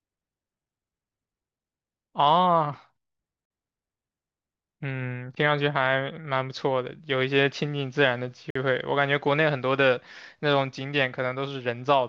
啊。嗯，听上去还蛮不错的，有一些亲近自然的机会。我感觉国内很多的那种景点可能都是人造